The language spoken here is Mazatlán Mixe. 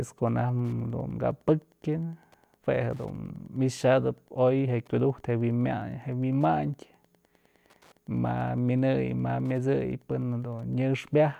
konaj dun ka pëkyë jue jedun mixadëp oy je'e kyuduj je'e wynmyan je'e wymayndyë ma'a myënëy ma'a myët'sëy pën jedun nyëx